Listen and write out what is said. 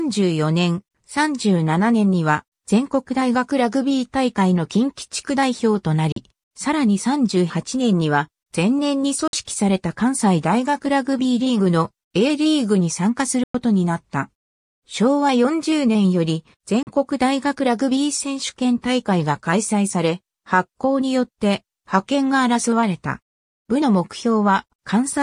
34年、37年には全国大学ラグビー大会の近畿地区代表となり、さらに38年には前年に組織された関西大学ラグビーリーグの A リーグに参加することになった。昭和40年より全国大学ラグビー選手権大会が開催され、発行によって派遣が争われた。部の目標は関西